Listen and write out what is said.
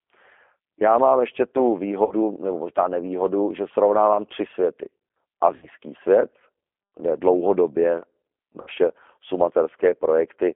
já mám ještě tu výhodu, nebo možná nevýhodu, že srovnávám tři světy. Azijský svět, kde dlouhodobě naše sumaterské projekty